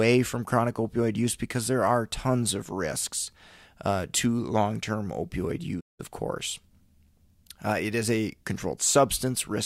from chronic opioid use because there are tons of risks uh, to long term opioid use, of course. Uh, it is a controlled substance, risk